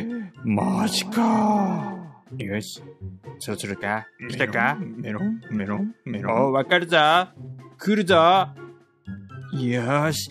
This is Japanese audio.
えー、マジかよし、そうするか。来たかメロン、メロン、メロン。お、わかるぞ。来るぞ。よし、